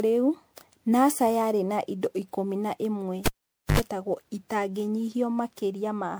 rĩu, NASA yarĩ na indo ikũmi na ĩmwe cietagwo "itangĩnyihio makĩria ma